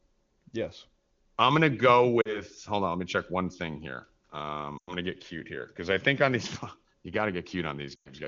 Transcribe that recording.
Yes. I'm going to go with, hold on, let me check one thing here. Um, going to get cute here because I think on these, you got to get cute on these games,